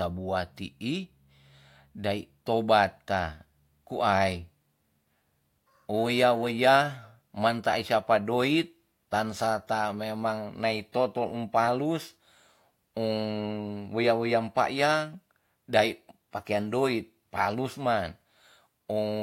sabua ti'i dai tobata kuai o wea wea manta e sia pa doit tan sata memang nai toto umpalus um wea wea empakyan dae pakean doit palus man